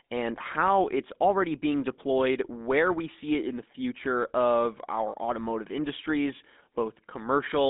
and how it's already being deployed, where we see it in the future of our automotive industries, both commercial,